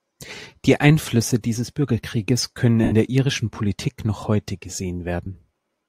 Die Einflüsse dieses Bürgerkriegs können in der irischen Politik noch heute gesehen werden.